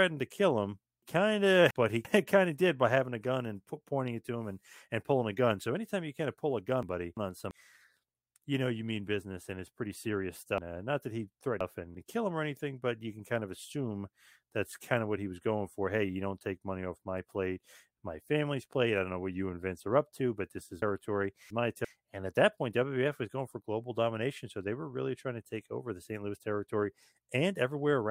threaten to kill him, but he kind of kind of did by having a gun and po- pointing it to him and and pulling a gun. So anytime you kind of pull a gun on somebody, you know you mean business and it's pretty serious stuff. And uh, not that he threatened to kill him or anything, but you can kind of assume that's kind of what he was going for. Hey, you don't take money off my plate, my family's plate. I don't know what you and Vince are up to, but this is my territory. And at that point, WWF was going for global domination, so they were really trying to take over the St. Louis territory and everywhere